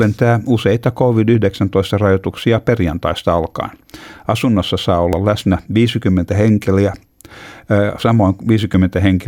höllentää useita COVID-19-rajoituksia perjantaista alkaen. Asunnossa saa olla läsnä 50 henkilöä, samoin 50 henkilöä